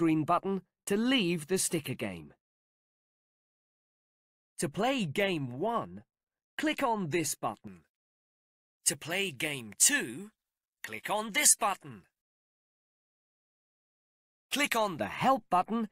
screen button to leave the sticker game. To play Game 1, click on this button. To play Game 2, click on this button. Click on the Help button